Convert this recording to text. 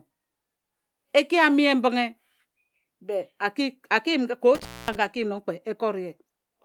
e ki yam ye mbǝnghe bet a ki yim ka ochi nga a ki yim nong e kot ye. Ka